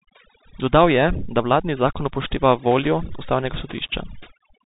Dodal je, da vladni zakon upošteva voljo ustavnega sodišča.